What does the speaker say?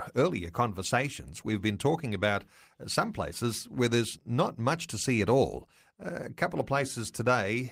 earlier conversations, we've been talking about uh, some places where there's not much to see at all. Uh, a couple of places today,